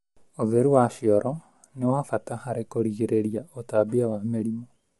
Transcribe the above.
ũtheru wa cioro ni wa bata harĩ kũrigĩrĩria ũtambia wa mĩrimu.